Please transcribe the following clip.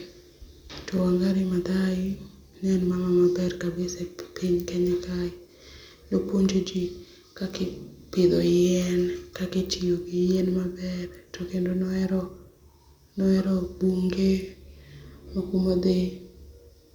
to Wangari Mathai ne en mama ma maber kabisa e piny Kenya kae. Ne opuonjo ji kaka ipidho yien, kaka itiyo gi yien maber to kendo ne ohero ne ohero bunge moko modhi.